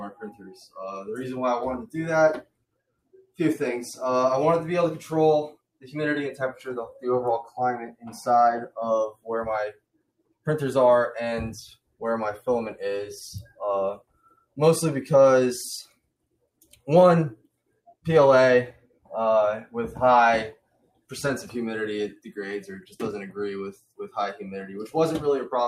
my printers. Uh, the reason why I wanted to do that, a few things. Uh, I wanted to be able to control the humidity and temperature, the, the overall climate inside of where my printers are and where my filament is. Uh, mostly because, one, PLA uh, with high percents of humidity it degrades or just doesn't agree with, with high humidity, which wasn't really a problem